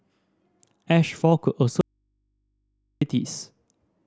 ash fall could also activities